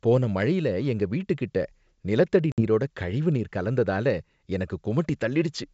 போன மழையில எங்க வீட்டுக்கிட்ட நிலத்தடி நீரோட கழிவு நீர் கலந்ததால எனக்கு குமட்டிதள்ளிடுச்சி.